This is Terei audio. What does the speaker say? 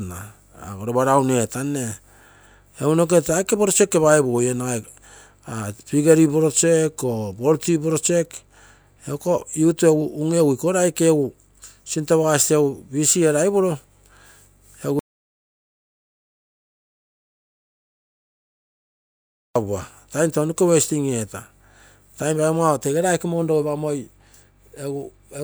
or ropa raun eeta. Egu noke aike project opaipugui piggery project poultry project egu iko youth egu ikoge busy etaro tatapua. time tounoke wasting eeta. time paigommago ikogere aike money rogoipamoi